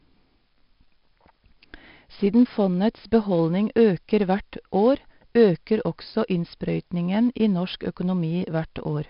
Siden fondets beholdning øker hvert år, øker også innsprøytningen i norsk økonomi hvert år.